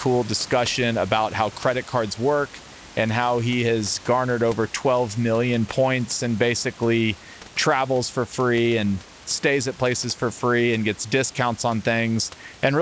cool discussion about how credit cards work and how he has garnered over 12 million points and basically travels for free and stays at places for free and gets discounts on things and